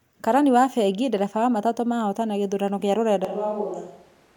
Karani wa fengi, ndereba wa matatũ mahotana gĩthurano gĩa rũrenda rwa gũtha.